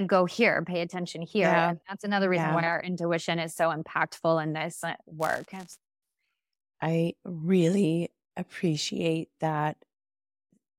go here pay attention here yeah. that's another reason yeah. why our intuition is so impactful in this uh, work i really appreciate that